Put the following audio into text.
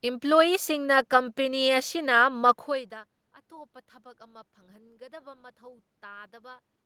ꯏꯝꯄ꯭ꯂꯣꯏꯌꯤꯁꯤꯡꯅ company ꯑꯁꯤꯅ ꯃꯈꯣꯏꯗ ꯑꯇꯣꯞꯄ ꯊꯕꯛ ꯑꯃ ꯐꯪꯍꯟꯒꯗꯕ ꯃꯊꯧ ꯇꯥꯗꯕ